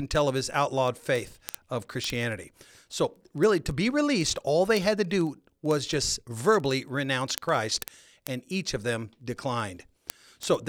and tell of his outlawed faith of Christianity. So, really, to be released, all they had to do was just verbally renounce Christ and each of them declined. So they